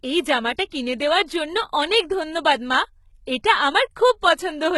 এই জামাটা কিনে দেওযার জন্য অনেক ধন্যবাদ, মা! এটা আমার খুব পছন্দ